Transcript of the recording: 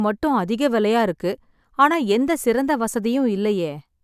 மட்டும் அதிக விலையா இருக்கு ஆனா எந்த சிறந்த வசதியும் இல்லயே